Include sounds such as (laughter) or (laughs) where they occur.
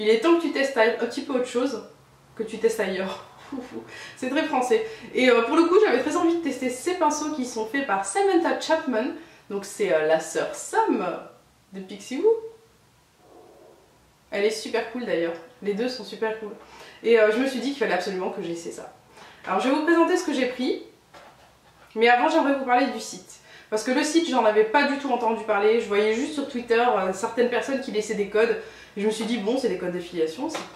il est temps que tu testes un petit peu autre chose, que tu testes ailleurs. (laughs) C'est très français. Et euh, pour le coup, j'avais très envie de tester ces pinceaux qui sont faits par Samantha Chapman. Donc c'est euh, la sœur Sam euh, de Pixie Woo. Elle est super cool d'ailleurs. Les deux sont super cool. Et je me suis dit qu'il fallait absolument que j'essaie ça. Alors je vais vous présenter ce que j'ai pris. Mais avant, j'aimerais vous parler du site. Parce que le site, j'en avais pas du tout entendu parler. Je voyais juste sur Twitter certaines personnes qui laissaient des codes. je me suis dit, bon, c'est des codes d'affiliation, c'est